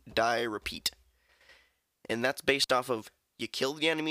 die, repeat. And that's based off of you kill the enemies